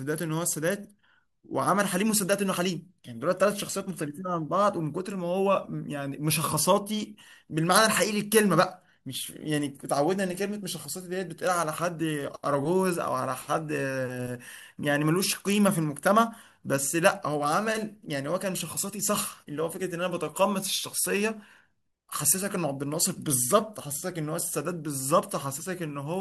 وصدقت ان هو السادات وعمل حليم وصدقت انه حليم يعني دول ثلاث شخصيات مختلفين عن بعض ومن كتر ما هو يعني مشخصاتي بالمعنى الحقيقي للكلمه بقى مش يعني اتعودنا ان كلمه مشخصاتي ديت بتقال على حد اراجوز او على حد آه، يعني ملوش قيمه في المجتمع بس لا هو عمل يعني هو كان مشخصاتي صح اللي هو فكره ان انا بتقمص الشخصيه حسسك انه عبد الناصر بالظبط حسسك ان هو السادات بالظبط حسسك ان هو